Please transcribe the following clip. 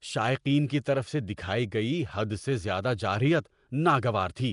شائقین کی طرف سے دکھائی گئی حد سے زیادہ جارحیت ناگوار تھی۔